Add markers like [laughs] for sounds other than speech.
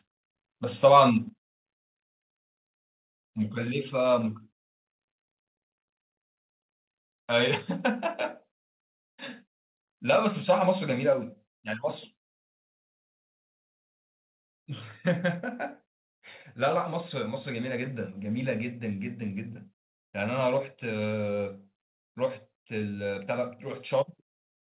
بس طبعا مكلفه مك... أيوة. [laughs] لا بس بصراحه مصر جميله قوي يعني مصر [laughs] لا لا مصر مصر جميله جدا جميله جدا جدا جدا يعني انا رحت آه، رحت ال- بتاع ده، رحت شرم